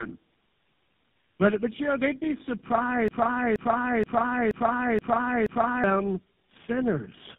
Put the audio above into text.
But, but you know, they'd be surprised them sinners.